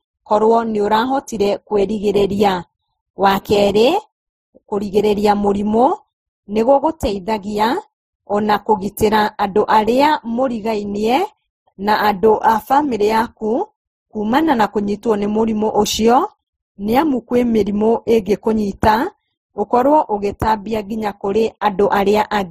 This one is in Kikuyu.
korwo nĩũrahotire kwĩrigĩrĩria. Wakerĩ, kũrigĩrĩria mũrimũ, nĩ gũgũteithagia ona kũgitĩra andũ arĩa mũrigainie na andũ a bamĩrĩ yaku, kuumana na kũnyitwo nĩ mũrimũ ũcio, nĩamu kwĩmĩrimũ ingĩkũnyita, ũkorwo ũgĩtambia kũrĩ andũ aria